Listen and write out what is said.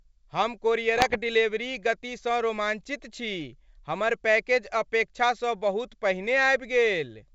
हम कोरियरक डिलीवरी गतिसँ रोमाञ्चित छी। हमर पैकेज अपेक्षासँ बहुत पहिने आबि गेल!